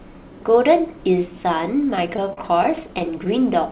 Golden East Sun Michael Kors and Green Dot